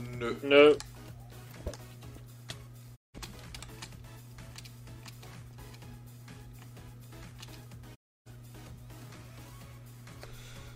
Nö. Nö.